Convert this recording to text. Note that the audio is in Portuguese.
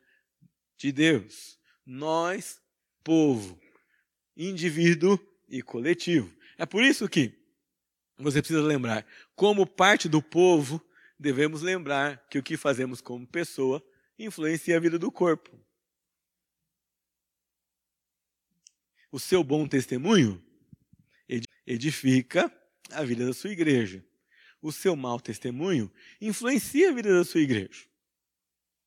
de Deus. Nós, povo, indivíduo e coletivo. É por isso que você precisa lembrar, como parte do povo, devemos lembrar que o que fazemos como pessoa influencia a vida do corpo. o seu bom testemunho edifica a vida da sua igreja. O seu mau testemunho influencia a vida da sua igreja.